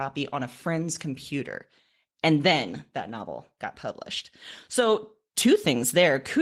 copy on a friend's computer. And then that novel got published. So two things there. Kudos